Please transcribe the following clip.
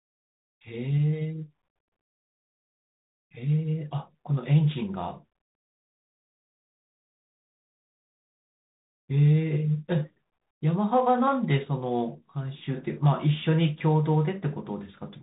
へえ、へえ、あ、このエンジンが。へえ、え、ヤマハがなんでその監修ってまあ一緒に共同でってことですかと思